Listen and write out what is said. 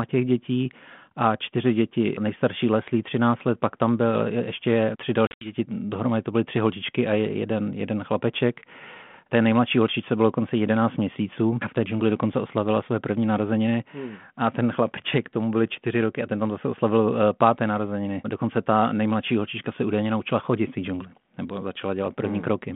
těch dětí a čtyři děti. Nejstarší leslí 13 let, pak tam byl ještě tři další děti, dohromady to byly tři holčičky a jeden, jeden chlapeček. Té nejmladší holčičce bylo dokonce 11 měsíců a v té džungli dokonce oslavila své první narozeniny. Hmm. A ten chlapeček, tomu byly 4 roky a ten tam zase oslavil eh, páté narozeniny. Dokonce ta nejmladší holčička se údajně naučila chodit v té džungli nebo začala dělat první hmm. kroky.